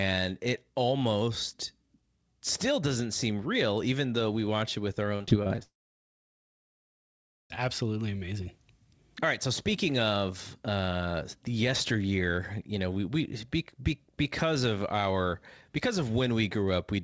and it almost still doesn't seem real even though we watch it with our own two eyes absolutely amazing all right. So speaking of uh, yesteryear, you know, we, we be, be, because of our because of when we grew up, we